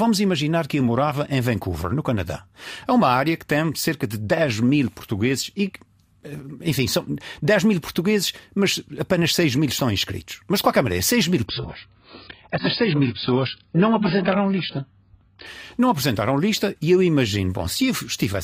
vamos imaginar que eu morava em Vancouver, no Canadá. É uma área que tem cerca de 10 mil portugueses e eh, enfim, são 10 mil portugueses, mas apenas 6 mil estão inscritos. Mas, de qualquer maneira, 6 mil pessoas. Essas 6 mil pessoas não apresentaram lista. Não apresentaram lista e eu imagino, bom, se eu estivesse